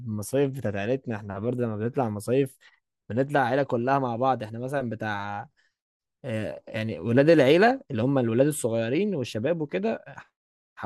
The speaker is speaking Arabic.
بالمصايف بتاعت عيلتنا احنا برضه لما بنطلع مصايف بنطلع عيله كلها مع بعض احنا مثلا بتاع آه، يعني ولاد العيله اللي هم الولاد الصغيرين والشباب وكده